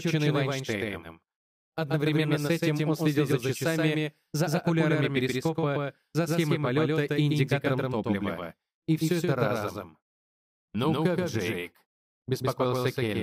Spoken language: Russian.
вычерченной Вайнштейном. Одновременно с этим он следил за часами, за окулярами перископа, за схемой полета и индикатором топлива. И все это разом. «Ну как, Джейк?» – беспокоился